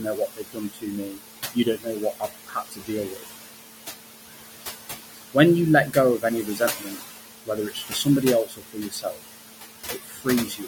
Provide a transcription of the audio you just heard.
know what they've done to me you don't know what i've had to deal with when you let go of any resentment whether it's for somebody else or for yourself it frees